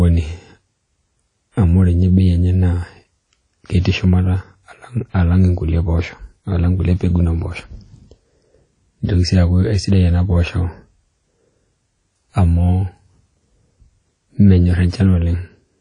sokoni amu ore ninye bei enye naa ketii shumata alang' nkulie poosho alang nkulie pegun oomboosho nitoki sii aaku sidai ena amu menyor enchan oleng